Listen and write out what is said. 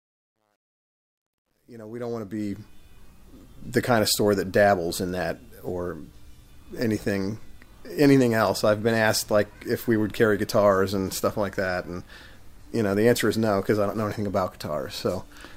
Not you know we don't want to be the kind of store that dabbles in that or anything anything else. I've been asked like if we would carry guitars and stuff like that, and you know the answer is no because I don't know anything about guitars. So